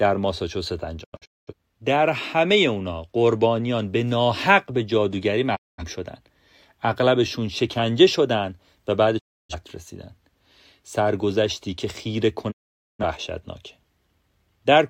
در ماساچوست انجام شد در همه اونا قربانیان به ناحق به جادوگری محکوم شدند اغلبشون شکنجه شدند و بعدش قتل رسیدند سرگذشتی که خیره کننده وحشتناکه در